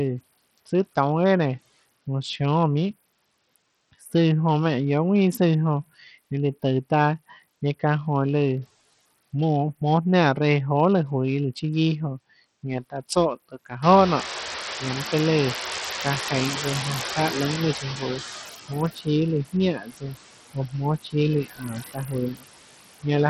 tøå taâ guiaâ çánhã jonã lùã jmonå jmónâ jiánã reã johà juøå iâ lùã chiâ guiâ jonã ñanã çaã tsoè tùhå çaã joà nonê ñanã mønâ tøhê lùã çaã jeinhå tsøã jáhã lønhâ lùã chíå juøå jmónâ chíâ lùã jianès tsøã oå jmónâ chíâ lùã ánås taã juøå nonê ñanã laã